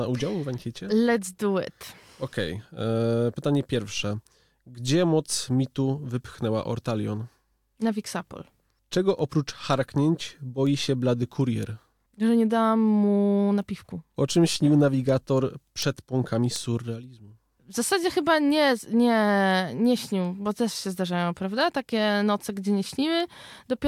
na udział w ankiecie? Let's do it. Okej. Okay. Pytanie pierwsze. Gdzie moc mitu wypchnęła Ortalion? Na Wixapol. Czego oprócz harknięć boi się blady kurier? Że nie dałam mu napiwku. O czym śnił nawigator przed pąkami surrealizmu? W zasadzie chyba nie, nie, nie śnił, bo też się zdarzają, prawda? Takie noce, gdzie nie śniły. Dopiero